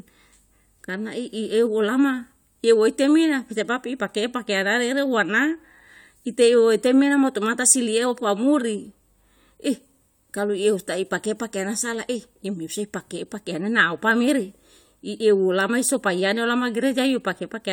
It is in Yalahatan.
karna i i eu o lama yeu oi temina sebab i pake'e pakeana rere wana ite eu otemena moto mata sili eu pa muri ih kalu ieu ta'i pake pakeana sala ih im useu pake'e pakeana na upa mere i eu lama i sopaiana lama gereja yo pake pakeana